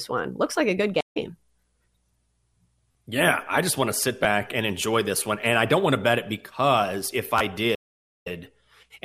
one. Looks like a good game. Yeah, I just want to sit back and enjoy this one. And I don't want to bet it because if I did,